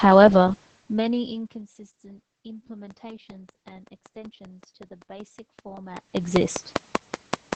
However, many inconsistent implementations and extensions to the basic format exist.